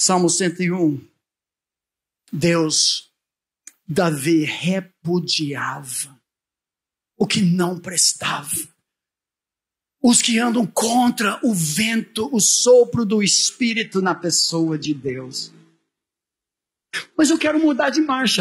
Salmo 101. Deus, Davi repudiava o que não prestava os que andam contra o vento, o sopro do Espírito na pessoa de Deus. Mas eu quero mudar de marcha